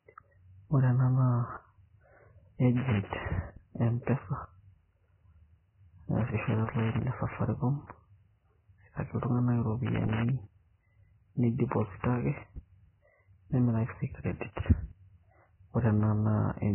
ore ena naa agent e mpesa neasishore olaini le safaricom aitaki iltung'anak iropiyiani nidipositaki nemiraki sii credit ore ena naa